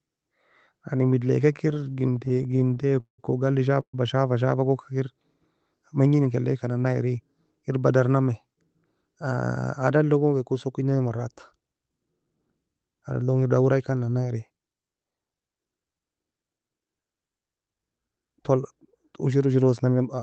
yan in midlaieka ekir, ginday ginday ko gali shafa shafa shafa ko ikir menji enkailaka nanna eri? Er badarnami, aladlo gon weko sokijnami marrata, talog engir dawira ekan nanna eri tola ushir ushir osenami